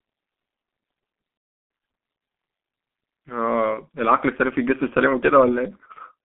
اه العقل السليم في الجسم السليم وكده ولا ايه